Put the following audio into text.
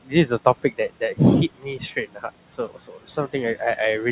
this is the topic that that hit me straight in heart so so something I I I